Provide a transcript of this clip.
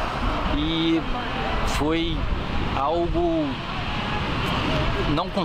e foi algo não